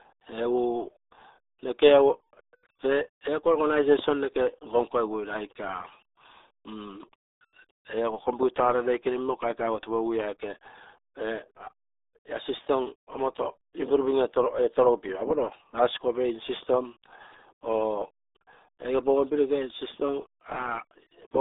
Egu noke egu tee iko organisation noke nkonko-gigiei, like a, ego computer ere ioikene mimo kaikaigoto pogigui ee aike, la system onioto improving etoropio "aporoi!" Ask obeying system." ege bougainville gere system,